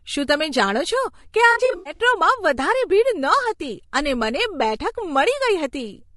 શું તમે જાણો છો કે આજે મેટ્રોમાં વધારે ભીડ નહોતી અને મને બેઠક મળી ગઈ હતી?